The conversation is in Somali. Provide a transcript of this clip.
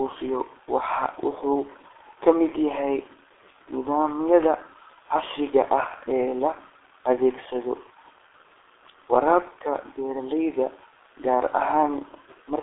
buufiyo wuxuu ka mid yahay nidaamyada casriga ah ee loo adeegsado waraabka beeraleyda, gaar ahaan